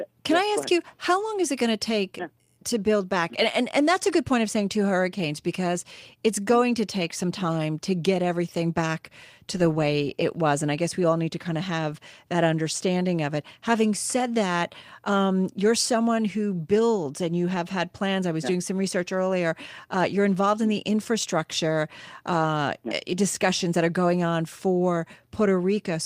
that. Can yes, I ask you, how long is it going to take yeah to build back. And, and and that's a good point of saying two hurricanes because it's going to take some time to get everything back to the way it was. And I guess we all need to kind of have that understanding of it. Having said that, um, you're someone who builds and you have had plans. I was yeah. doing some research earlier. Uh, you're involved in the infrastructure uh, yeah. discussions that are going on for Puerto Rico. So